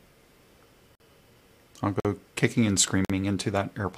I'll go kicking and screaming into that